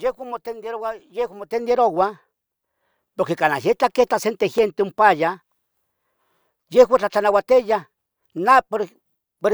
yeuan motenderouah, yehuan motenderouah, porque. canah yeta, queta sente giente ompaya, yehuan. tlahtlanauatiyah Nah por, por